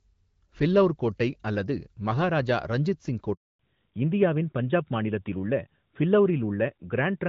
ஃபில்லௌர் கோட்டை அல்லது மஹாராஜா ரஞ்சித் சிங் கோட்டை, இந்தியாவின் பஞ்சாப் மாநிலத்தில் உள்ள ஃபில்லௌரில் உள்ள கிராண்ட்